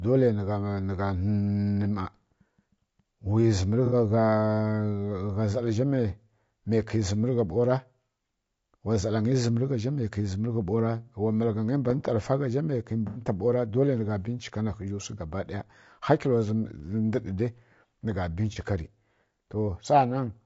dolai nǝgha nǝ ˈma wi zǝmǝrigha gha zalǝ zhamai kǝ rǝ zǝmǝri gha ɓau ra wa zalǝ zǝmǝrigha gha zhamai kǝ rǝ zǝmǝri gha ɓau ra wa mǝlagha nyi mbanǝ ta ɗafa gha zhamai wsashu ra dolai nǝ gha binchika naƙhǝzhǝ wsi gabakiɗaya hakilowa zǝ ndǝɗ dai nǝgha binchikarǝ saanan